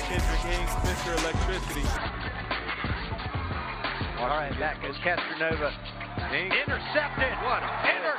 All right, back goes Castronova. Intercepted. What